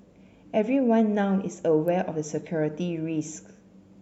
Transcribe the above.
everyone now is aware of the security risk